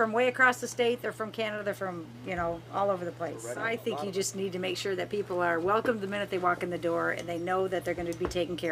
from way across the state. They're from Canada. They're from, you know, all over the place. Right I think you just need to make sure that people are welcome the minute they walk in the door and they know that they're going to be taken care